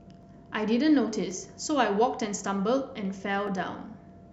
I didn't notice so I walked and stumbled and fell down